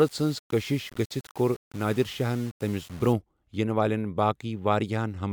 ہنز كشِش گژھِتھ كوٚر نٲدِر شاہن تمِس برونٛہہ ینہٕ والین باقی وارِیاہن